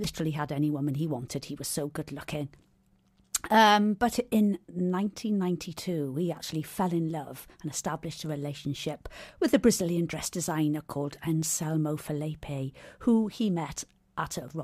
literally had any woman he wanted. He was so good looking. Um, but in 1992, he actually fell in love and established a relationship with a Brazilian dress designer called Anselmo Felipe, who he met at a